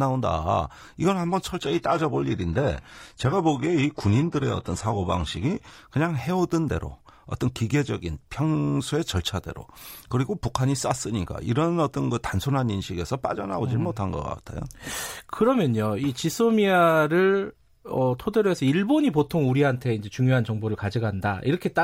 나온다. 이건 한번 철저히 따져볼 일인데 제가 보기에 이 군인들의 어떤 사고방식이 그냥 해오던 대로 어떤 기계적인 평소의 절차대로 그리고 북한이 쌌으니까 이런 어떤 그 단순한 인식에서 빠져나오질 음. 못한 것 같아요. 그러면요, 이 지소미아를 어, 토대로 해서 일본이 보통 우리한테 이제 중요한 정보를 가져간다 이렇게